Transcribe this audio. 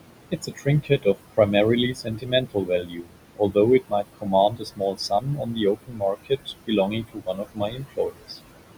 It's a trinket of primarily sentimental value, although it might command a small sum on the open market, belonging to one of my employers.